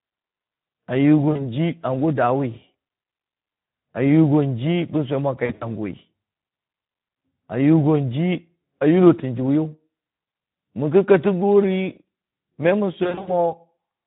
a yogo jii hangʊ dawi, a yogo jii bən sʊwe mʊng kaitangʊwi, ji a yullotəng juwe yʊ, bən kə kattəkori me mən sʊwe rə mo